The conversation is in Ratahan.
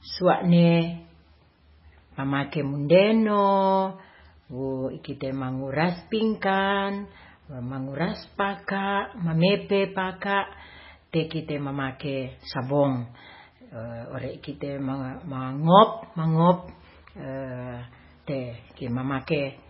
suani pamati deno kite manguras pingkan manguran paka memepe paka tekite memake sa ma mangok mangop te kimamate